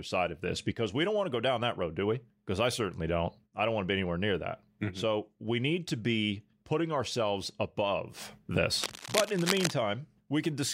side of this because we don't want to go down that road, do we? Because I certainly don't. I don't want to be anywhere near that. Mm-hmm. So we need to be putting ourselves above this. But in the meantime, we can